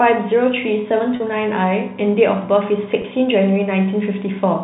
five zero three seven two nine I and date of birth is sixteen January nineteen fifty four